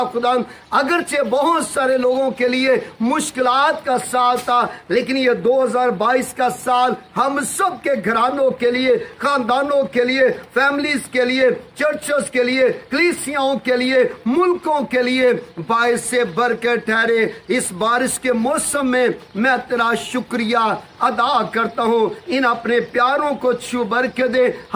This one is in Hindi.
खुदाम अगरचे बहुत सारे लोगों के लिए मुश्किल का साल था लेकिन ये 2022 का साल हम सब के घरानों के लिए खानदानों के लिए फैमिलीज के लिए चर्चों के लिए क्लिसियाओं के लिए मुल्कों के लिए बायस से भरकर ठहरे इस बारिश के मौसम में मैं तेरा शुक्रिया अदा करता हूँ इन अपने प्यारों को छू भर के दे